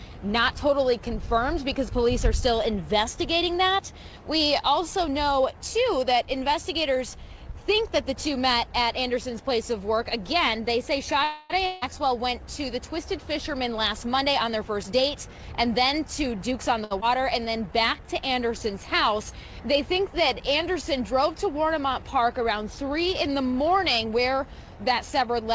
not totally confirmed because police are still investigating that. We also know too that investigators think that the two met at Anderson's place of work. Again, they say Sade and Maxwell went to the Twisted Fisherman last Monday on their first date and then to Duke's on the Water and then back to Anderson's house. They think that Anderson drove to Warnimont Park around 3 in the morning where that severed